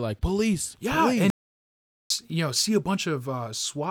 like police, yeah, police, and just you know see a bunch of uh, SWAT